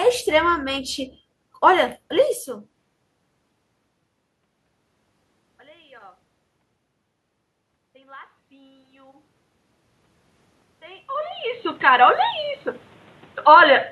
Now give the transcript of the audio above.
extremamente. Olha, olha isso. Olha aí, ó. Tem lacinho. Tem. Olha isso, cara. Olha isso. Olha,